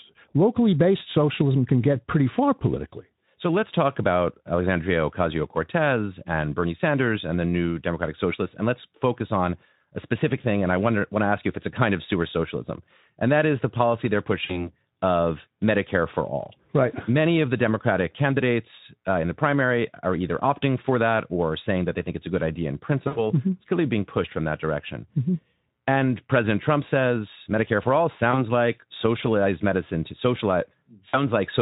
locally based socialism can get pretty far politically. So let's talk about Alexandria Ocasio Cortez and Bernie Sanders and the new Democratic Socialists, and let's focus on a specific thing. And I wonder, want to ask you if it's a kind of sewer socialism, and that is the policy they're pushing of Medicare for all. Right. Many of the Democratic candidates uh, in the primary are either opting for that or saying that they think it's a good idea in principle. Mm-hmm. It's clearly being pushed from that direction. Mm-hmm. And President Trump says Medicare for all sounds like socialized medicine to socialize sounds like